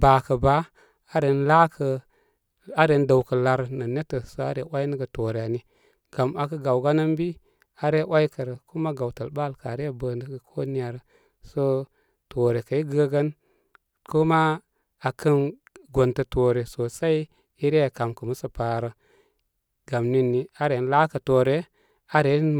bakə baa, aren laakə, aren də wkə lar nə netə sə aren wanəgə toore ani. Gam akə gaw gan ən bi are way kərə. Kuma gawtəl ɓa al kə are bənəgə koniya rə. So ttore kə i gəgən kuma akən gontə toore sosai i reye kamkə musəpa rə. Gam nini, aren laakə toore arey